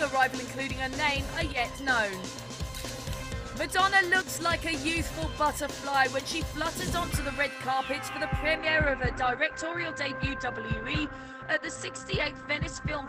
arrival, including her name, are yet known. Madonna looks like a youthful butterfly when she flutters onto the red carpet for the premiere of her directorial debut WE at the 68th Venice Film